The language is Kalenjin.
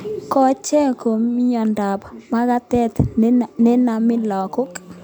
Kochek ko mnyondob magatet nenami lagok